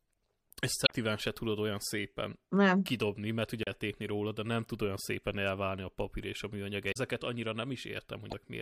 ezt szelektíven se tudod olyan szépen nem. kidobni, mert ugye kell tépni róla, de nem tud olyan szépen elválni a papír és a műanyag ezeket annyira nem is értem, hogy ezek miért